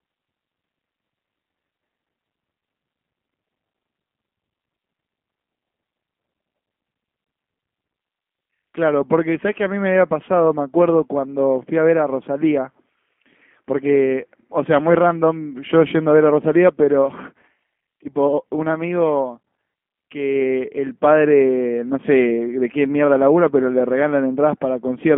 Claro, porque sabes que a mí me había pasado, me acuerdo cuando fui a ver a Rosalía, porque, o sea, muy random yo yendo a ver a Rosalía, pero tipo un amigo que el padre, no sé de qué mierda labura, pero le regalan entradas para conciertos.